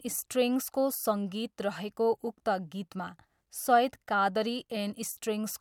स्ट्रिङ्सको सङ्गीत रहेको उक्त गीतमा सइद कादरी एन्ड स्ट्रिङ्सको